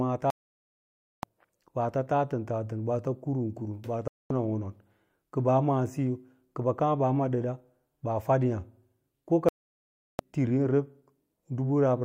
màà tasa bata tatɚn tatɚn baata kurum kurum, ɓaata wonon wonon kɚ ɓɚ kàà saa ma ɚda ɓaa-faɗ yaa ko ka tirin rɚk dubu rab-rab